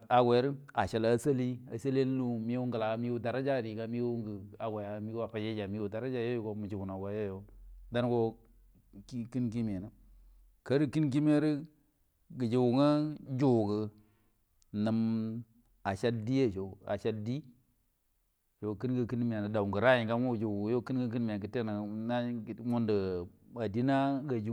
aworri acal asaliyen asalin yu mego ngela mego daraja yen yo yu nge ga mego darajan mego abjai yo dan ngo die kin endimion mani gujigu ju geri num acal dioco kin kakkun kiuco kelle